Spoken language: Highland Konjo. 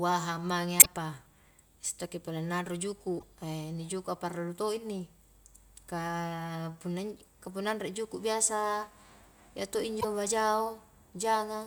buah-buahan mange apa, biasa tokki pole nanro juku' inni jukua parallu to inni, ka punna injo, ka punna anre juku biasa, iya to injo bajao, jangang,